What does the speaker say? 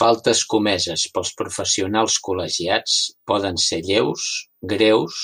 faltes comeses pels professionals col·legiats poden ser lleus, greus